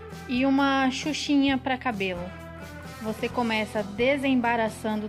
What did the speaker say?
e uma xuxinha para cabelo. Você começa desembaraçando